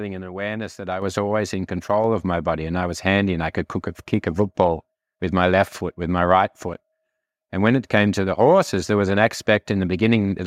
and awareness that I was always in control of my body and I was handy and I could a, kick a football with my left foot, with my right foot. And when it came to the horses, there was an aspect in the beginning that